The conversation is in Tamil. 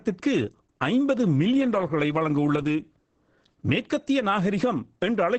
ஐம்பது மில்லியன் டாலர்களை வழங்க உள்ளது மேற்கத்திய நாகரிகம் என்று